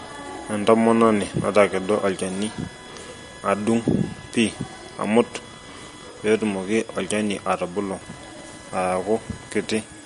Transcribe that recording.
entomononi natakedo olchani adung pi, amut petumoki olchani atubulu aaku kiti.